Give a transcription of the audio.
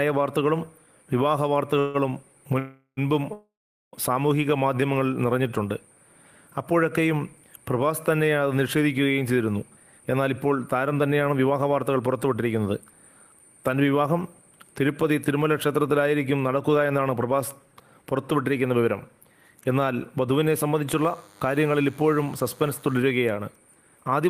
വാർത്തകളും വിവാഹ വാർത്തകളും മുൻപും സാമൂഹിക മാധ്യമങ്ങളിൽ നിറഞ്ഞിട്ടുണ്ട് അപ്പോഴൊക്കെയും പ്രഭാസ് തന്നെ അത് നിഷേധിക്കുകയും ചെയ്തിരുന്നു എന്നാൽ ഇപ്പോൾ താരം തന്നെയാണ് വിവാഹ വാർത്തകൾ പുറത്തുവിട്ടിരിക്കുന്നത് തൻ്റെ വിവാഹം തിരുപ്പതി തിരുമല ക്ഷേത്രത്തിലായിരിക്കും നടക്കുക എന്നാണ് പ്രഭാസ് പുറത്തുവിട്ടിരിക്കുന്ന വിവരം എന്നാൽ വധുവിനെ സംബന്ധിച്ചുള്ള കാര്യങ്ങളിൽ ഇപ്പോഴും സസ്പെൻസ് തുടരുകയാണ്